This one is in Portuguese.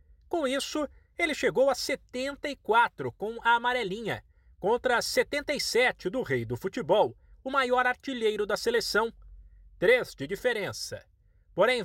Com isso, ele chegou a 74 com a amarelinha, contra 77 do rei do futebol, o maior artilheiro da seleção, Três de diferença. Porém,